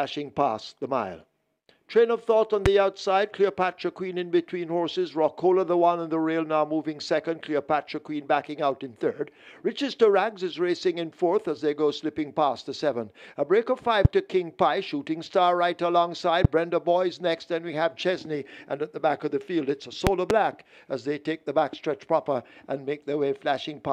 flashing past the mile. Train of thought on the outside, Cleopatra Queen in between horses, Roccola the one on the rail now moving second, Cleopatra Queen backing out in third. Riches to Rags is racing in fourth as they go slipping past the seven. A break of five to King Pie, shooting star right alongside, Brenda Boy's next, then we have Chesney, and at the back of the field it's a solar black as they take the back stretch proper and make their way flashing